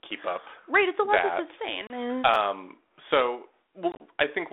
keep up. Right, it's a lot that. to sustain. Um, so we'll, I think